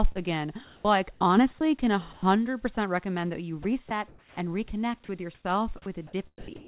again? Well, I honestly can 100% recommend that you reset and reconnect with yourself with Dipsea.